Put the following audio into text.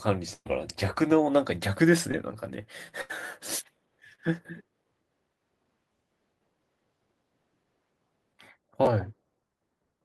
管理してたから、逆の、なんか逆ですね、なんかね。はい。